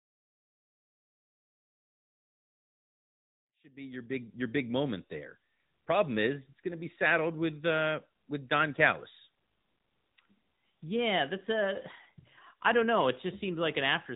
in his debut, re-debut. That should be your big your big moment there. Problem is, it's going to be saddled with uh, with Don Callis. Yeah, that's a. I don't know. It just seems like an afterthought